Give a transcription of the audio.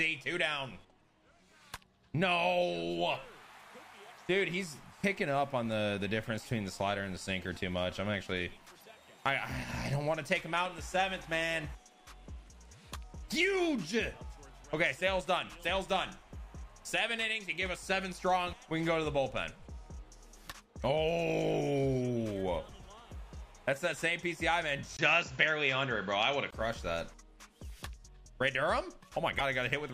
Two down. No. Dude, he's picking up on the, the difference between the slider and the sinker too much. I'm actually... I, I don't want to take him out in the seventh, man huge. Okay, sale's done. Sale's done. Seven innings. He gave us seven strong. We can go to the bullpen. Oh. That's that same PCI, man. Just barely under it, bro. I would have crushed that. Ray Durham? Oh my God, I got a hit with